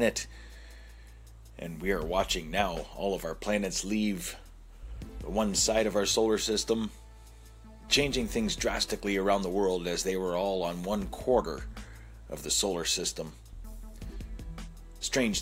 planet. And we are watching now all of our planets leave the one side of our solar system, changing things drastically around the world as they were all on one quarter of the solar system. Strange